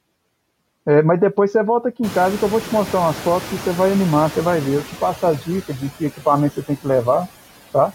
É, mas depois você volta aqui em casa que eu vou te mostrar umas fotos que você vai animar, você vai ver. Eu te passo as dicas de que equipamento você tem que levar, tá?